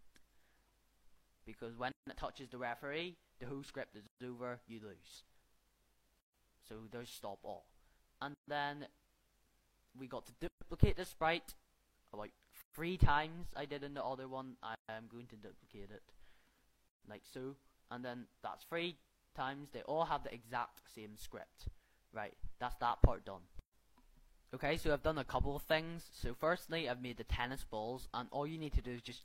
Because when it touches the referee, the whole script is over, you lose. So there's stop all. And then we got to duplicate the sprite about three times I did in the other one. I am going to duplicate it like so. And then that's three times. They all have the exact same script. Right, that's that part done. Okay, so I've done a couple of things. So firstly, I've made the tennis balls, and all you need to do is just